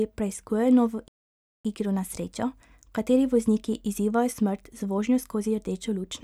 preiskujejo novo igro na srečo, v kateri vozniki izzivajo smrt z vožnjo skozi rdečo luč